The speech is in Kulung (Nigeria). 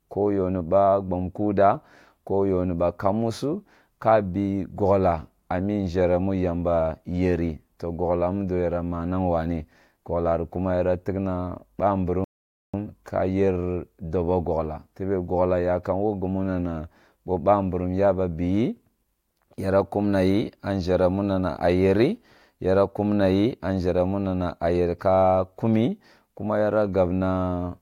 Ko yo ni ma gbom kunda ko yo ni ba kam musu ka bi gogla a mi nʒhere mu yamba yeri to gogla mudo yara manag wa ne goglari kuma yara tina ba mburum ka yer dobo gogla tbe gogla yakum wo gimu na na bo ba mburum ya ba bi yi yara kum na yi a nzhere muna na a yeri yara kum nayi nʒire muna na a yeri yara kum na yi nʒhere muna na a yeri yara kum na yi nʒhere nuba ba a yer ka. Kumi kuma yara gabna